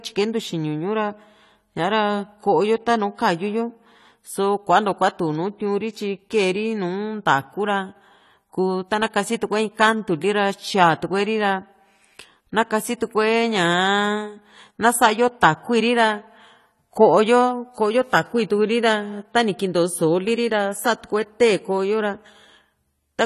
tyika yo ntuxi ñuñu ra sa´ra ko´o yo tanu ka´yu yo só kuantua kuatu nu tiun´ri tyi keeri nùù ntaa´ku ra kuu tana kasitukue kantuli ra tyaatuer´i ra na kasitue ñaa na sa´yo takui ri ra ko´o yo ko´o yo takui tuuri ra ta ni kinto sooliri ra satue té ko´o yo ra